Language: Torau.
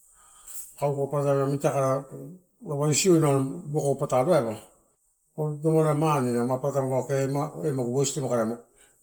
Kauko papara nalo mitakala isioi boko patalo aiba, domalai mane ma paparataim paua kee eh mugu weistimua